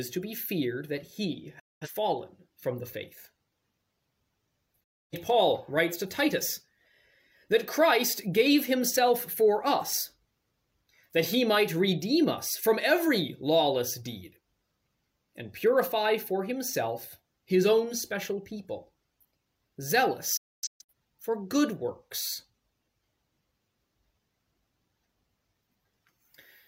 is to be feared that he fallen from the faith. Paul writes to Titus that Christ gave himself for us, that he might redeem us from every lawless deed, and purify for himself his own special people, zealous for good works.